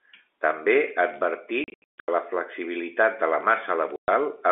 També advertí que la flexibilitat de la massa laboral